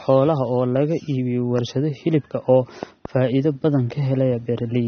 xoolaha oo laga iibiyo warshado Hilibka ah oo faa�iido badan ka helaya beeralayda.